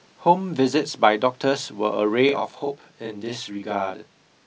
home visits by doctors were a ray of hope in this regard